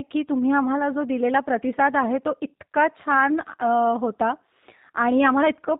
की तुम्ही आम्हाला जो दिलेला प्रतिसाद आहे तो इतका छान होता आणि आम्हाला इतकं